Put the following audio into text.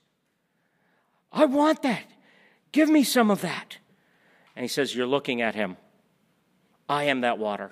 I want that. Give me some of that. And he says, You're looking at him. I am that water.